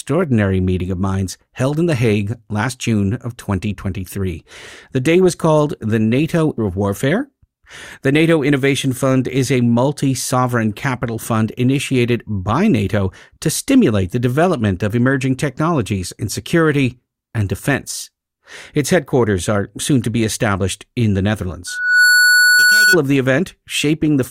extraordinary meeting of minds held in The Hague last June of 2023. The day was called the NATO of Warfare the NATO Innovation Fund is a multi sovereign capital fund initiated by NATO to stimulate the development of emerging technologies in security and defense. Its headquarters are soon to be established in the Netherlands. The title of the event, Shaping the